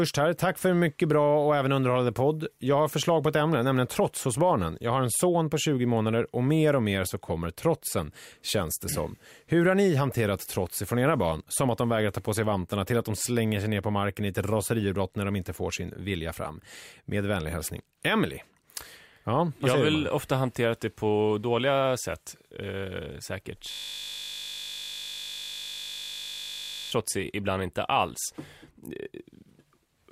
först här. Tack för en mycket bra och även underhållande podd. Jag har förslag på ett ämne, nämligen trots hos barnen. Jag har en son på 20 månader och mer och mer så kommer trotsen, känns det som. Hur har ni hanterat trots ifrån era barn? Som att de vägrar ta på sig vantarna till att de slänger sig ner på marken i ett raseriutbrott när de inte får sin vilja fram. Med vänlig hälsning, Emily. Ja, jag har väl ofta hanterat det på dåliga sätt, eh, säkert. trotsig, ibland inte alls. Eh,